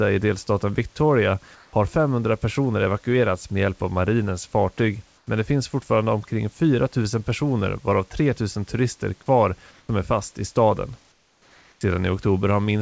i delstaten Victoria har 500 personer evakuerats med hjälp av marinens fartyg. Men det finns fortfarande omkring 4 000 personer, varav 3 000 turister kvar, som är fast i staden. Sedan i oktober har minst